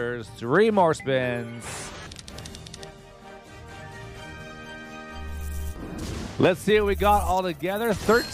Three more spins. Let's see what we got all together. 13